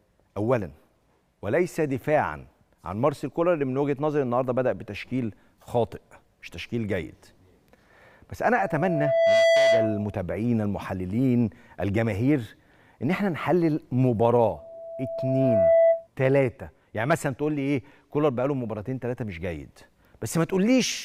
اولا وليس دفاعا عن مارسيل كولر اللي من وجهه نظري النهارده بدا بتشكيل خاطئ مش تشكيل جيد بس انا اتمنى من الساده المتابعين المحللين الجماهير ان احنا نحلل مباراه اتنين تلاته يعني مثلا تقول لي ايه كولر بقاله مباراتين تلاته مش جيد بس ما تقوليش